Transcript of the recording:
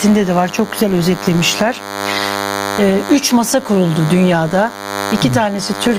de var. Çok güzel özetlemişler. E, üç masa kuruldu dünyada. İki Hı. tanesi